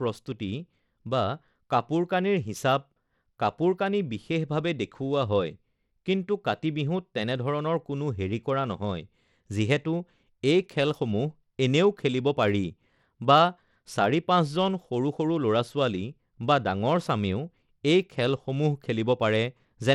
প্ৰস্তুতি বা কাপোৰ-কানিৰ হিচাপ কাপোৰ-কানি বিশেষভাৱে দেখুওৱা হয় কিন্তু কাতি বিহুত তেনে ধৰণৰ কোনো হেৰি কৰা নহয় যিহেতু এই খেলসমূহ এনেও খেলিব পাৰি বা চাৰি-পাঁচজন সৰু সৰু ল'ৰা-ছোৱালী বা ডাঙৰ চামেও এই খেলসমূহ খেলিব পাৰে